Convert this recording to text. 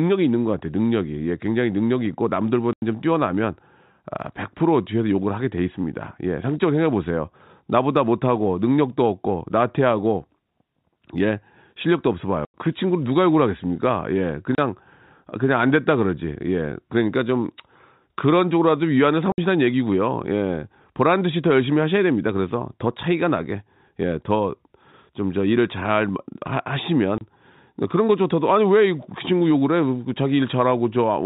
능력이 있는 것 같아요. 능력이. 예, 굉장히 능력이 있고 남들보다는 좀 뛰어나면 아, 100% 뒤에서 욕을 하게 돼 있습니다. 예, 상적으로 생각해 보세요. 나보다 못하고 능력도 없고 나태하고 예, 실력도 없어 봐요. 그 친구를 누가 욕을 하겠습니까? 예, 그냥 그냥 안 됐다 그러지. 예, 그러니까 좀 그런 쪽으로라도 위안을 삼으시라는 얘기고요. 예, 보란 듯이 더 열심히 하셔야 됩니다. 그래서 더 차이가 나게 예, 더 좀저 일을 잘 하시면 그런 거좋다도 아니 왜 그 친구 욕을 해? 그 자기 일 잘하고 저 어,